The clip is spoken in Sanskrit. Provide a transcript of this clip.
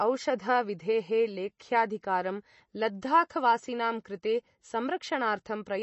औषध विधेः लेख्याधिकारं लद्दाखवासिनां कृते संरक्षणार्थं